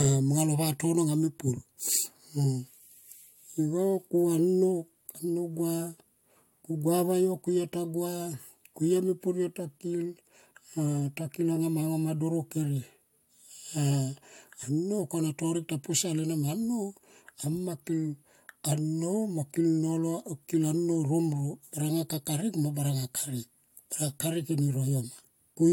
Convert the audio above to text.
Monga lo votono anga mepur igo ku anou gua va yo ku yo ta gua ku yo mepur eni. Takil, takil anga ma doro kere anou kona torek ta posal ena ma. Ama kil anou mo kil nolo kil anou rom ro baranga ka karek mo baranga karek. Baranga kerek kui no